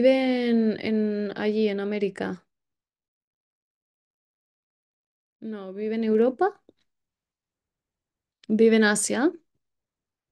¿vive en, en allí, en América? No, ¿vive en Europa? ¿Vive en Asia?